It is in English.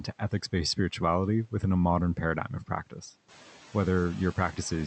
into ethics based spirituality within a modern paradigm of practice. Whether your practice is